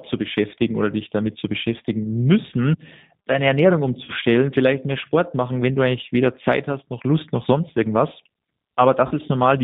zu beschäftigen oder dich damit zu beschäftigen müssen, deine Ernährung umzustellen, vielleicht mehr Sport machen, wenn du eigentlich weder Zeit hast noch Lust noch sonst irgendwas. Aber das ist normal die